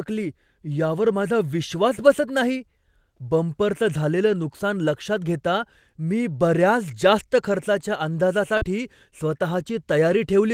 उरकली यावर माझा विश्वास बसत नाही! बंपरचं झालेलं नुकसान लक्षात घेता मी बऱ्याच जास्त खर्चाच्या अंदाजासाठी स्वतःची तयारी ठेवली